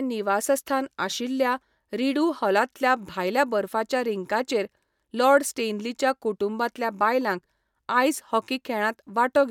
निवासस्थान आशिल्ल्या रिड्यू हॉलांतल्या भायल्या बर्फाच्या रिंकाचेर लॉर्ड स्टॅनलीच्या कुटुंबांतल्या बायलांक आइस हॉकी खेळांत वांटो